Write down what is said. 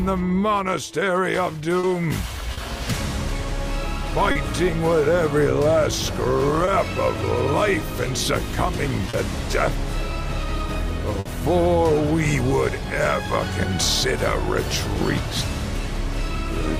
the Monastery of Doom, fighting with every last scrap of life and succumbing to death before we would ever consider retreat.